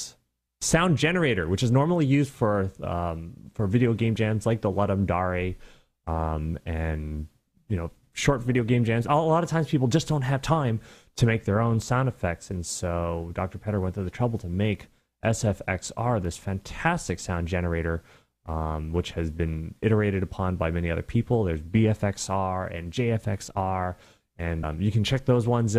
sound generator, which is normally used for um, for video game jams like the Ludum Dare, um, and you know short video game jams. A lot of times people just don't have time to make their own sound effects, and so Dr. Petter went through the trouble to make SFXR, this fantastic sound generator. Um, which has been iterated upon by many other people. There's BFXR and JFXR and um, you can check those ones